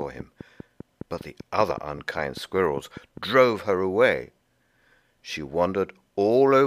for him, but the other unkind squirrels drove her away. She wandered all over